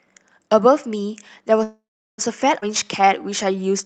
above me there was a fat orange cat which I used